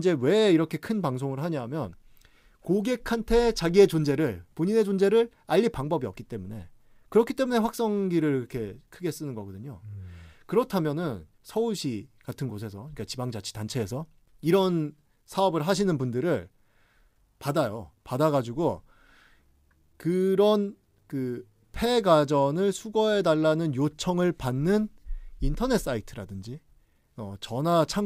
이제 왜 이렇게 큰 방송을 하냐면 고객한테 자기의 존재를 본인의 존재를 알릴 방법이 없기 때문에 그렇기 때문에 확성기를 이렇게 크게 쓰는 거거든요. 음. 그렇다면은 서울시 같은 곳에서 그러니까 지방자치단체에서 이런 사업을 하시는 분들을 받아요. 받아가지고 그런 그 폐가전을 수거해 달라는 요청을 받는 인터넷 사이트라든지 어, 전화